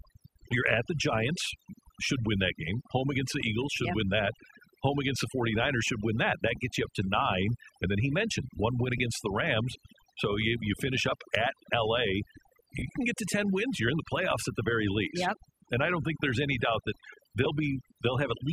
you're at the Giants, should win that game. Home against the Eagles, should yep. win that. Home against the 49ers, should win that. That gets you up to nine. And then he mentioned one win against the Rams. So you, you finish up at LA. You can get to 10 wins. You're in the playoffs at the very least. Yep and I don't think there's any doubt that they'll be they'll have at